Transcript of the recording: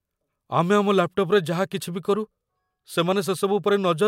ଆମେ ଆମ ଲ୍ୟାପ୍‌ଟପ୍‌ରେ ଯାହା କିଛି ବି କରୁ, ସେମାନେ ସେସବୁ ଉପରେ ନଜର